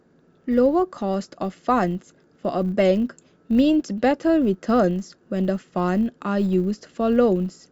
lower cost of funds for A bank means better returns when the funds are used for loans